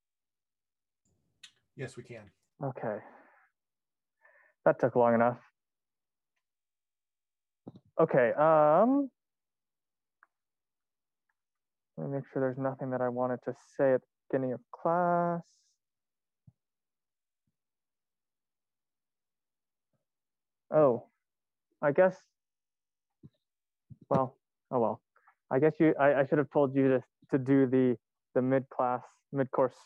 Yes, we can. Okay. That took long enough. Okay. Um, let me make sure there's nothing that I wanted to say at the beginning of class. Oh, I guess well, oh well. I guess you. I, I should have told you to to do the the mid class mid course